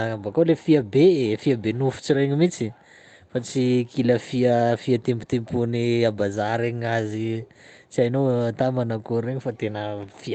bakeo le fia be e, fia be nofotsy regny mitsy fa tsy kila fia- fia tempotempony abazary agnazy tsy hainao ata manakory regny fa tena fia